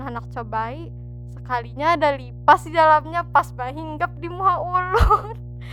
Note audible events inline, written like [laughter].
handak cobai sekalinya ada lipas di dalamnya, pas banar hinggap di muha ulun. [laughs]